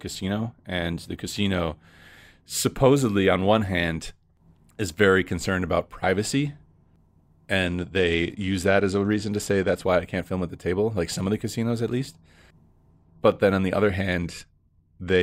casino and the casino supposedly on one hand is very concerned about privacy and they use that as a reason to say that's why I can't film at the table, like some of the casinos at least. But then on the other hand, they